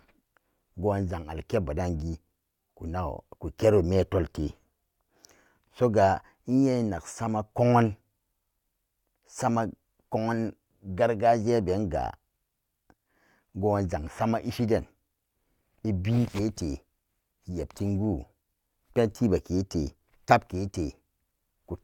gonzan alkebba dannan ge ko nakgo ko kero metol te saga inniyen sama konnan sama konnan gargajiya ben ga gonzan sama ishi ibbi kete iyabtin go pentiba ke te tab kete kon